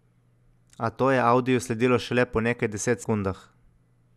A to je audiju sledilo šele po nekaj deset sekundah.